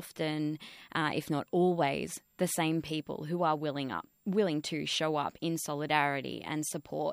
often, uh, if not always, the same people who are willing up willing to show up in solidarity and support